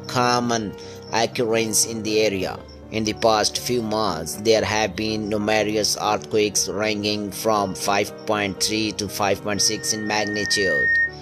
common occurrence in the area. In the past few months, there have been numerous earthquakes ranging from 5.3 to 5.6 in magnitude.